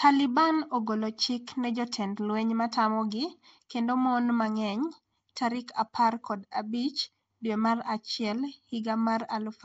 Taliban ogolo chik ne jotend lweny matamogi kendo mon mang'eny tarik 15 dwe mar achiel higa mar